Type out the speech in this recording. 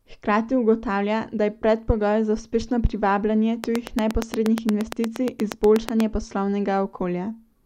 Hkrati ugotavlja, da je predpogoj za uspešno privabljanje tujih neposrednih investicij izboljšanje poslovnega okolja.